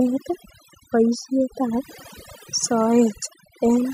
ih baisietab soet en